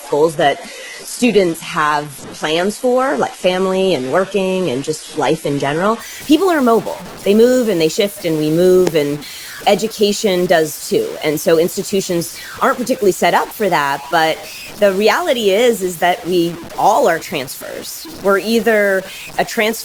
goals that students have plans for, like family and working and just life in general. People are mobile they move and they shift and we move and education does too and so institutions aren't particularly set up for that but the reality is is that we all are transfers we're either a transfer